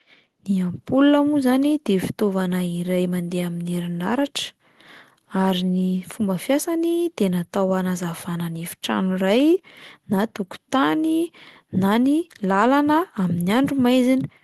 Ny ampola moa izany de fitaovana iray mandeha amin'ny herinaratra, ary ny fomba fiasany de natao hanazavana ny efitrano iray na tokotany na ny làlana amin'ny andro maizina.